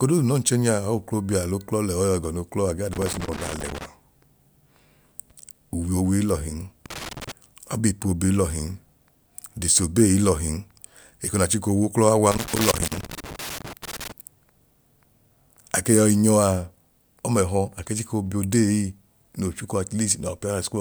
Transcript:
doodu n'ọnchọnyaọ or oklobia l'uklọ lẹ or oyọi gọ n'uklọ agee advice'inu ọdalẹwa uwiowii lọhin ọbiipu obi ilọhin disobey ilọhin, eko naa chiko w'uklọa awan olọhin ake yọi nyọa ọmẹhọ ake chiko bi odeei ei noo chiko at least n'appearance kuwọ